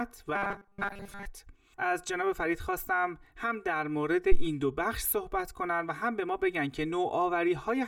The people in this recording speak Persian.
و معرفت از جناب فرید خواستم هم در مورد این دو بخش صحبت کنن و هم به ما بگن که نوآوری های